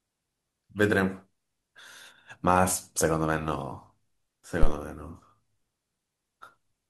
vedremo. Ma s- secondo me no, secondo me no.